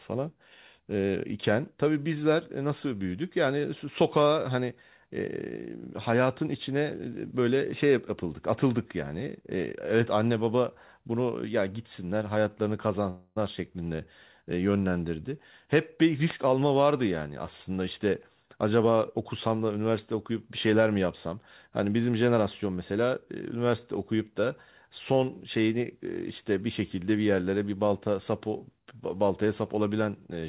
falan e, iken tabii bizler e, nasıl büyüdük? Yani so- sokağa hani e, hayatın içine e, böyle şey yap- yapıldık, atıldık yani. E, evet anne baba bunu ya gitsinler, hayatlarını kazansınlar şeklinde e, yönlendirdi. Hep bir risk alma vardı yani aslında işte acaba okusam da üniversite okuyup bir şeyler mi yapsam? Hani bizim jenerasyon mesela e, üniversite okuyup da son şeyini e, işte bir şekilde bir yerlere bir balta sapo ba- baltaya sap olabilen e,